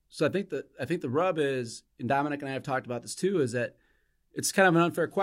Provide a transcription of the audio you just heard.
So I think the I think the rub is, and Dominic and I have talked about this too, is that it's kind of an unfair